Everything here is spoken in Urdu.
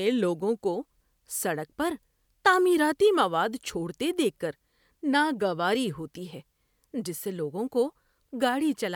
لوگوں کو سڑک پر تعمیراتی مواد چھوڑتے دیکھ کر ناگواری ہوتی ہے جس سے لوگوں کو گاڑی